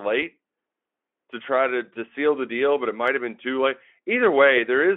late to try to to seal the deal, but it might have been too late. Either way, there is